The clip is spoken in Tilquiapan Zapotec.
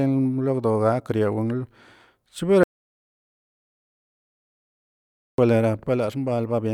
logdoga kriowa chiberati ijole labxbambla